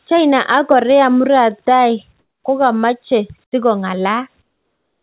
China ak Korea muratai kokamacheng si kongalal